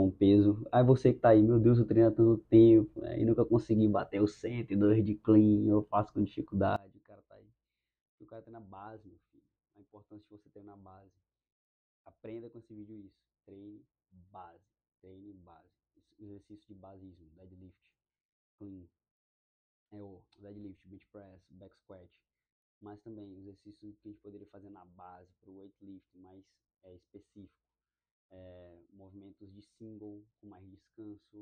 um peso? Aí você que tá aí, meu Deus, eu treino há tanto tempo né, e nunca consegui bater o 102 de clean, eu faço com dificuldade, o cara tá aí. Porque o cara treina tá na base, meu filho. A importância de você treinar na base. Aprenda com esse vídeo isso. Treine base. Treine base. Exercício de basismo, deadlift, clean, é o deadlift, bench press, back squat, mas também exercícios que a gente poderia fazer na base para o weightlifting, mas é, específico. É, movimentos de single com mais descanso,